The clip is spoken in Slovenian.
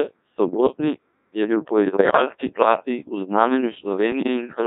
sobotni, je bil po izvajalski plati v znamenju Slovenije in